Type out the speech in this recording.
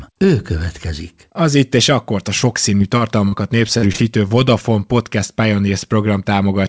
ő következik. Az itt és akkor a sokszínű tartalmakat népszerűsítő Vodafone Podcast Pioneers program támogatja.